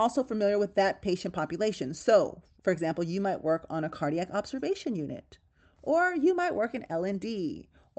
also familiar with that patient population. So, for example, you might work on a cardiac observation unit, or you might work in L&D,